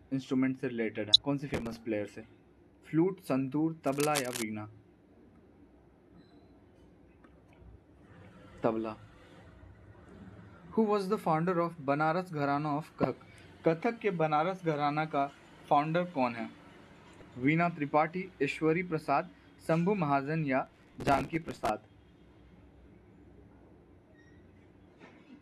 instrument से related है कौन से फेमस प्लेयर से फ्लूट संतूर तबला या veena tabla who was the founder of Banaras gharana of Kathak Kathak के बनारस घराना का फाउंडर कौन है वीना त्रिपाठी ईश्वरी प्रसाद शंभु महाजन या जानकी प्रसाद